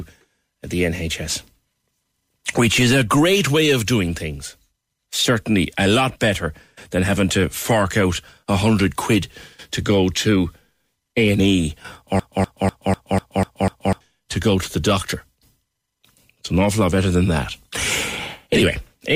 the NHS, which is a great way of doing things. Certainly a lot better than having to fork out a hundred quid to go to A&E or to go to the doctor. It's an awful lot better than that. Anyway,